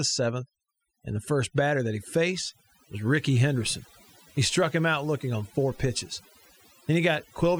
seventh, and the first batter that he faced was Rickey Henderson. He struck him out looking on four pitches. Then he got Quilvio